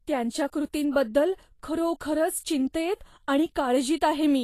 त्यांच्या कृतींबद्दल खरोखरच चिंतेत आणि काळजीत आहे मी.